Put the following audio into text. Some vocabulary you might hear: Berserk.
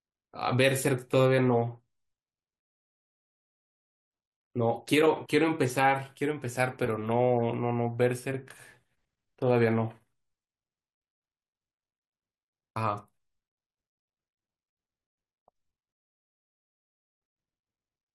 A Berserk todavía no, no, quiero, quiero empezar, quiero empezar, pero no, no, no, Berserk todavía no. Ajá,